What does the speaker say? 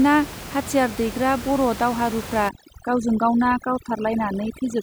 हाथियार दैग्रा बर' दावहारूफ्रा गावजों गावना गावथारलायनानै